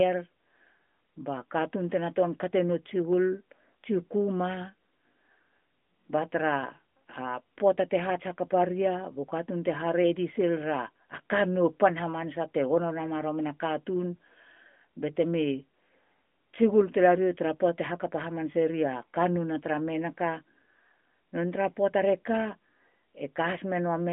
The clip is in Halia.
ba katun tena tuan kate no tsigul. tsi kuma ba tara poata te hats hakapa ria bo katun tena redi silra tsi kannou pan hamanasa te gono nama romana. katun ba temi tsigul talario tara poata te hakapa hamanaseriu kannou na tra menaka none tra poata reka. e ka has mena